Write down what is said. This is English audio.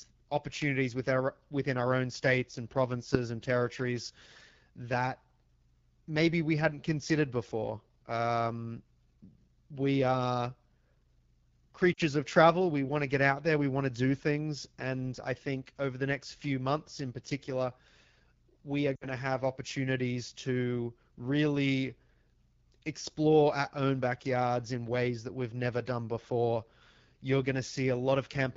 opportunities with our, within our own states and provinces and territories that maybe we hadn't considered before. Um, we are creatures of travel. We want to get out there. We want to do things. And I think over the next few months in particular, we are going to have opportunities to really explore our own backyards in ways that we've never done before. You're going to see a lot of